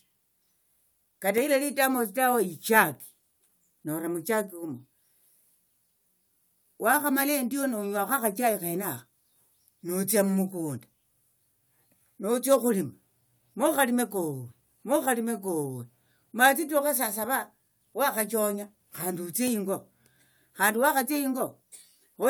kata ilali itamosi tawe ichaki nora muchaki umu wakhamala endio nonywakho akhachai khenakha notsia mukunda notsia okhulima mokhalime koo mokhalime koo matsitukha saa sava wakhachonya khandi otsie ingo khandi wakhatsia ingo